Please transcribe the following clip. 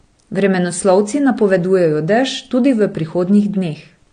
Vremenoslovci napovedujejo dež tudi v prihodnjih dneh.